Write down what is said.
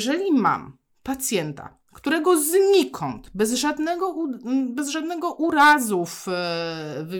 jeżeli mam pacjenta, którego znikąd, bez żadnego, bez żadnego urazu w e,